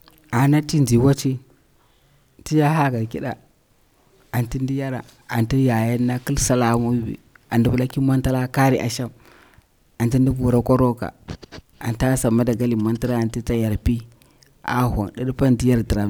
Ana tin nzi waci, tiya ha Garkida, anti di yara anti yayarna kil sal a Mubi, anti ndi pila ki mwantala karir asham, anti nɗi vura kwa roka anti Hassan Madagali mwantira, anti yar piy a hong, ɗiɗipa anti yar tiramta